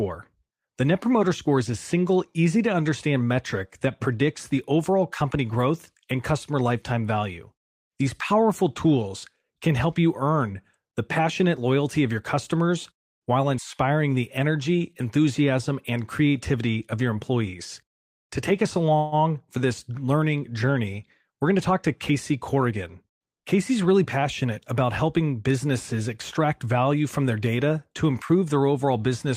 Score. The Net Promoter Score is a single, easy to understand metric that predicts the overall company growth and customer lifetime value. These powerful tools can help you earn the passionate loyalty of your customers while inspiring the energy, enthusiasm, and creativity of your employees. To take us along for this learning journey, we're going to talk to Casey Corrigan, Casey's really passionate about helping businesses extract value from their data to improve their overall business